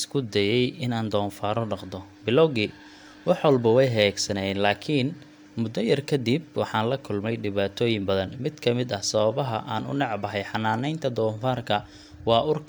isku dayay in aan doofaarro dhaqdo. Bilowgii, wax walba way hagaagsanaayeen, laakiin muddo yar kadib waxaan la kulmay dhibaatooyin badan. Mid ka mid ah sababaha aan u necbahay xanaaneynta doofaarka waa urka